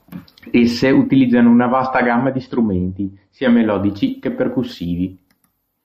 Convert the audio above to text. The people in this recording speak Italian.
Esse utilizzano una vasta gamma di strumenti, sia melodici che percussivi.